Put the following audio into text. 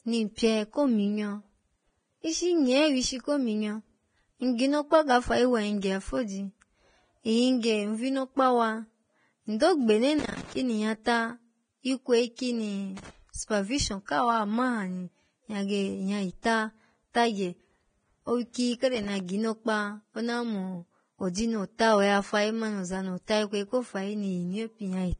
ni npye ko minyo, ishi nye wishi kominyo nggmokpa ga fayi wa nyya yagye ya foji? Nyyigye nvinokpa wa, ndo gbenena kini nyya ta ikweyi kini supervision kaha wa maha ni, nyya ge-nyya yita tagye owukyi kere na gnokpa ona mo oji nota, oya fayi manbi oza nota ikweyi ko fayi ni yini yo pini nyya yi